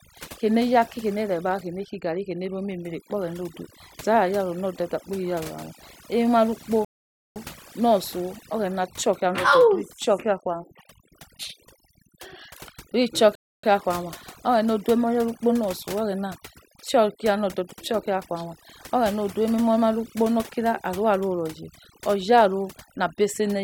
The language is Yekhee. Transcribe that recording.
khene ya aki khe ne re gba khene khi garri khene rui ememe rekpo oghena odu zara yaro nor ododa kpo uri yaro ama emi marukpo nor sto oghena chiokhia nudu uri chiokhia kuama uri chiokhia kuama oghe na odu emoya rukpo nor otso we oghena fior khi nor doda ufio kia khuor ama oghena odu enemoh na rukpo nokira aro aro royeh oyaro nabe ese neh